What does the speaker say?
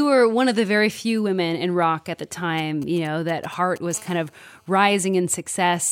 were one of the very few women in rock at the time, you know, that Heart was kind of rising in success.